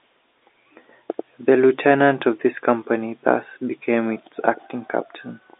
The lieutenant of this company thus became its acting captain.